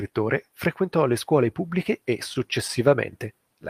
scrittore frequentò le scuole pubbliche e, successivamente, la